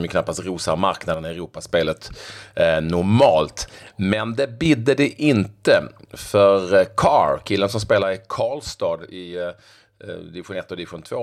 ju knappast rosar marknaden i Europaspelet eh, normalt. Men det bidde det inte för eh, Carr, killen som spelar i Karlstad i eh, eh division 1 och division 2